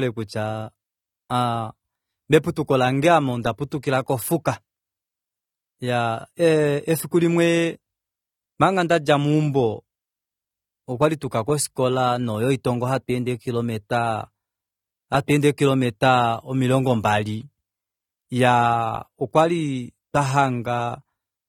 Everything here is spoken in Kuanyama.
kutya meputuko lange ame ondaputukila kofuka iyaa ee efikulimwe omanga dadja meumbo okwali twayuka kofikola oyo nee haitongo hatweende eekilometer omilongo mbali iyaa okwali twahanga